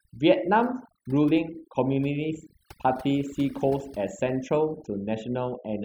Vietnam's ruling Communist Party see coals as central to national